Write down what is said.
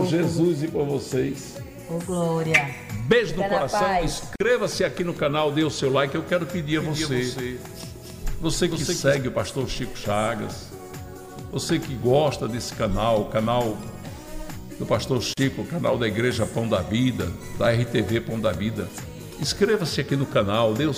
por Jesus por... e por vocês. Ô, Glória. Beijo no coração. Inscreva-se aqui no canal, dê o seu like. Eu quero pedir a você, você que segue o pastor Chico Chagas, você que gosta desse canal, o canal do pastor Chico, o canal da Igreja Pão da Vida, da RTV Pão da Vida. Inscreva-se aqui no canal, dê o